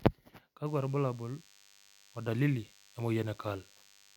kakwa irbulabol o dalili emoyian e Kyrle?